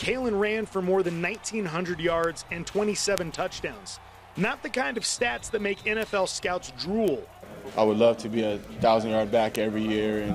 Kalen ran for more than 1,900 yards and 27 touchdowns. Not the kind of stats that make NFL scouts drool. I would love to be a thousand yard back every year